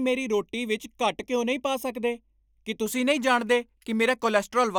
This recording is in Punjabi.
ਮੇਰੀ ਰੋਟੀ ਵਿੱਚ ਘੱਟ ਘਿਓ ਨਹੀਂ ਪਾ ਸਕਦੇ? ਕੀ ਤੁਸੀਂ ਨਹੀਂ ਜਾਣਦੇ ਕਿ ਮੇਰਾ ਕੋਲੇਸਟ੍ਰੋਲ